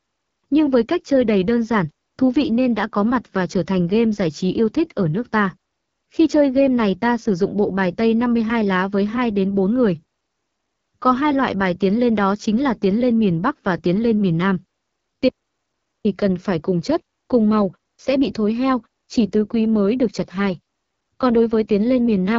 Nhưng với cách chơi đầy đơn giản, thú vị nên đã có mặt và trở thành game giải trí yêu thích ở nước ta. Khi chơi game này ta sử dụng bộ bài Tây 52 lá với 2 đến 4 người. Có hai loại bài tiến lên đó chính là tiến lên miền Bắc và tiến lên miền Nam. Tiến thì cần phải cùng chất, cùng màu, sẽ bị thối heo, chỉ tứ quý mới được chặt hai. Còn đối với tiến lên miền Nam